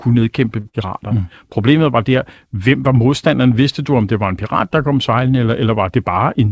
kunne nedkæmpe pirater piraterne. Mm. Problemet var der, hvem var modstanderen? Vidste du, om det var en pirat, der kom sejlende, eller, eller var det bare en